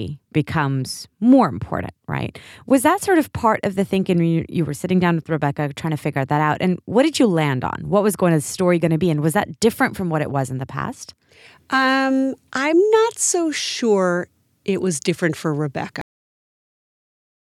becomes more important, right? Was that sort of part of the thinking you, you were sitting down with Rebecca trying to figure that out? And what did you land on? What was going to the story going to be? And was that different from what it was in the past? Um, I'm not so sure it was different for Rebecca. had